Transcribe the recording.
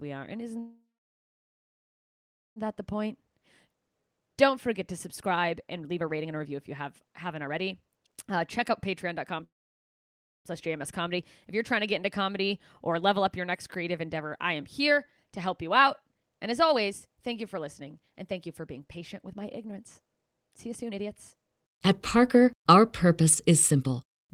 we are. And isn't that the point? Don't forget to subscribe and leave a rating and a review if you have haven't already. Uh, check out patreon.com slash JMS comedy. If you're trying to get into comedy or level up your next creative endeavor, I am here to help you out. And as always, thank you for listening and thank you for being patient with my ignorance. See you soon, idiots. At Parker, our purpose is simple.